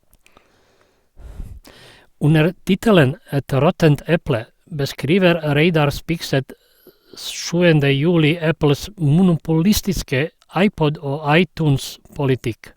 Under tittelen «Et råttent eple» beskriver Reidar Spigseth 7. juli Apples monopolistiske iPod- og iTunes-politikk.